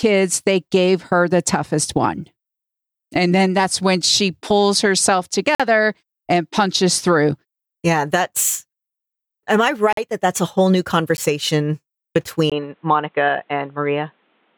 kids, they gave her the toughest one. And then that's when she pulls herself together and punches through. Yeah, that's. Am I right that that's a whole new conversation between Monica and Maria?